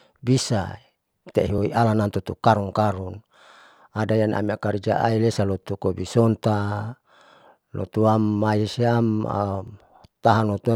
bisaitaimorin alanam tutukarun karun adayang amiakarja aisalutu kobisonta lotuam maisiam autahan laina